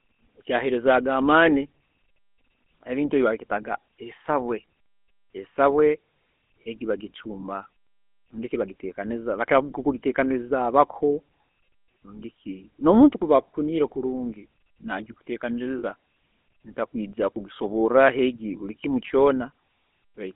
Ekyaaheerezaaga amaani ebintu ebi bagyeetaga esabwe, esabwe egi bagicumba, egi bagiteekaniza, bakira kugiteekaniriza abako rundi ki n'omuntu kuba akukuniire kulungi, naagikuteekaniririza ntakwiija kugibsoboorraho egi buli kimu kyoona